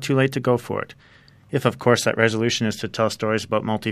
too late to go for it. If, of course, that resolution is to tell stories about